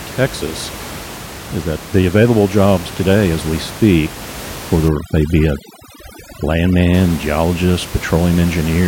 of Texas, is that the available jobs today as we speak, whether they be a landman, geologist, petroleum engineer,